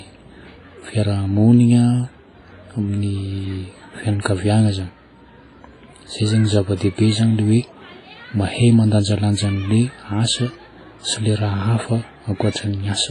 fiarahamonigna, amin'ny fianakaviagna zagny. Zay zagny zava-dehibe zagny ilay hoe mahay mandanjalanja an'ilay asa sy ilay raha hafa ankoatra ny asa.